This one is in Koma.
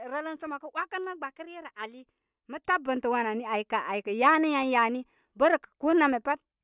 rələnsə mə kə'e 'wakə'nə gbakə ryə rə ali, mə tabəntə wan ani, aykə', aykə' yanə' yan yani. Bə rə kə ko namya pat,